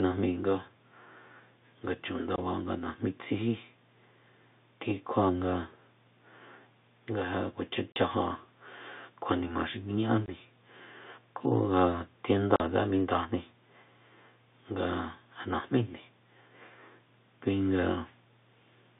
najmi nga chu ndaba nga najmí tsijí ki kjuanga nga ja kuacha chaja'an kjuanima xi kiña'ajni ku ja tiendatse mindajni nga najmíjni kuinga